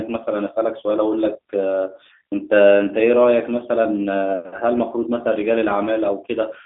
مثلا اسالك سؤال اقول لك آه، انت انت ايه رايك مثلا آه، هل المفروض مثلا رجال الاعمال او كده